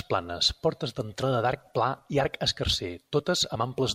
planes, portes d'entrada d'arc pla i arc escarser, totes amb amples